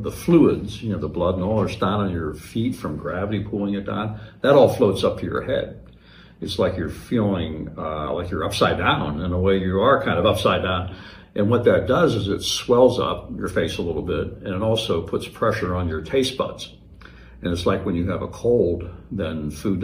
the, fluids, you know, the blood and all are down on your feet from gravity pulling it down, that all floats up to your head. It's like you're feeling uh, like you're upside down in a way you are kind of upside down. And what that does is it swells up your face a little bit and it also puts pressure on your taste buds. And it's like when you have a cold, then food